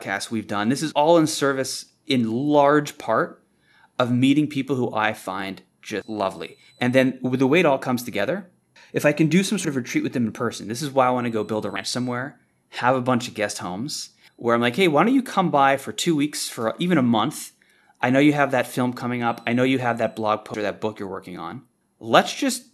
podcast we've done, this is all in service in large part of meeting people who I find just lovely. And then the way it all comes together, if I can do some sort of retreat with them in person, this is why I want to go build a ranch somewhere, have a bunch of guest homes, where I'm like, hey, why don't you come by for two weeks, for even a month? I know you have that film coming up. I know you have that blog post or that book you're working on. Let's just